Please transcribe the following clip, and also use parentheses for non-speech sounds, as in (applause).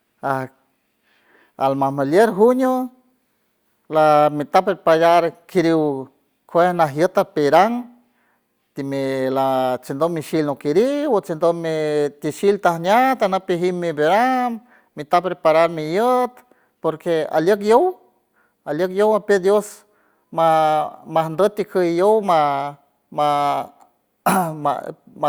aj alma muelier junio laa mi ta preparar kiriw kuej najiet ajta pirang timi la chendom mishil nuw kiriw o chendom me tishil tajnea tana teajneat mi pijín mi verán mi ta preparar mi iet porque alieck yow alieck yow apidios ma- ma majndock tikiyow ma- ma (hesitation) ma- ma